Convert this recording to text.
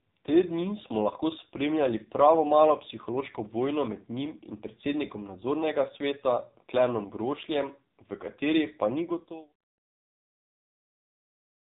Te dni smo lahko spremljali pravo malo psihološko vojno med njim in predsednikom nadzornega sveta Klemnom Grošljem, v kateri pa ni gotovo, kdo bo potegnil kratko.